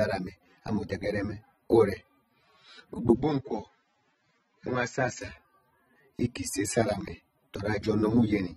sarame ame udegen ure. ogbogbo nkwo nwe asasa ike ise sasarame toraje ono me uyeni